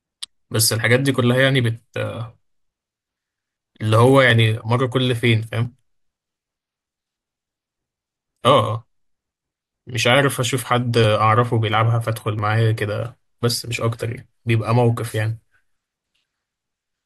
بس الحاجات دي كلها يعني بت اللي هو يعني مرة كل فين فاهم اه اه مش عارف اشوف حد اعرفه بيلعبها فادخل معاه كده بس مش اكتر يعني بيبقى موقف يعني